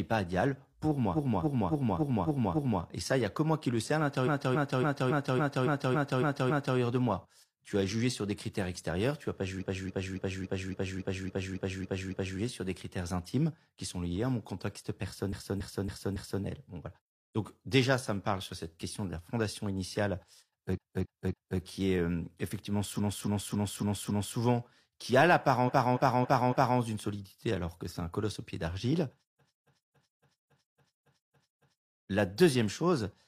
n'est pas idéale pour moi. Et ça, il y a que moi qui le sais à l'intérieur de moi. Tu as jugé sur des critères extérieurs, tu vas pas juger sur des critères intimes qui sont liés à mon contexte personnel. Bon, voilà. Donc déjà, ça me parle sur cette question de la fondation initiale euh, qui est euh, effectivement souvent, qui a l'apparence d'une solidité alors que c'est un colosse au pied d'argile. La deuxième chose,